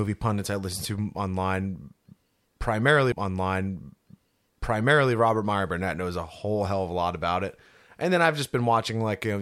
movie pundits I listen to online, primarily Robert Meyer Burnett knows a whole hell of a lot about it. And then I've just been watching like you um,